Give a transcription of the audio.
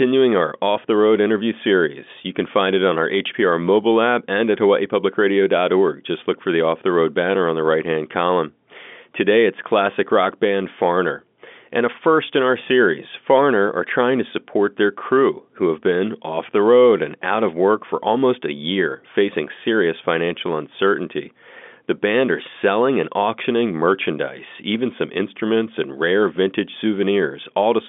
continuing our off the road interview series. You can find it on our HPR mobile app and at hawaiipublicradio.org. Just look for the off the road banner on the right hand column. Today it's classic rock band Foreigner. And a first in our series, Foreigner are trying to support their crew, who have been off the road and out of work for almost a year, facing serious financial uncertainty. The band are selling and auctioning merchandise, even some instruments and rare vintage souvenirs, all to